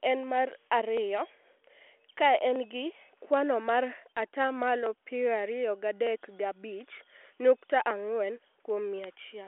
en mar ariyo ka en gi kwan mar ata malo piero adek gi abich nyukta ang'wen kuom mia achiel.